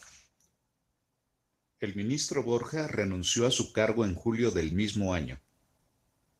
El ministro Borja renunció a su cargo en julio del mismo año.